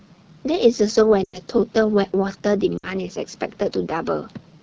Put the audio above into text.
that is also when total why water demand is expected to double